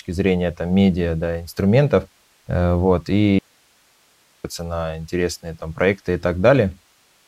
зрения там медиа, да, инструментов, э, вот, и выкатывается на интересные там проекты и так далее.